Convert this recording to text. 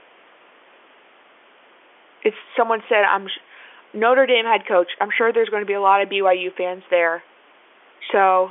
it's someone said I'm sh- Notre Dame head coach. I'm sure there's going to be a lot of BYU fans there, so